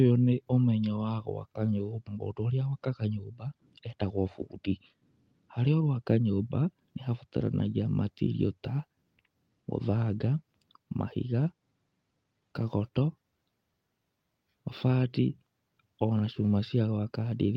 Ũyũ nĩ ũmenyo wa gwaka nyũmba, mũndũ ũrĩa wakaga nyũmba etagwo bundi. Harĩa ũgwaka nyũmba, nĩhabataranagia material ta mũthanga, mahiga, kagoto, mabati ona cuma cia gwaka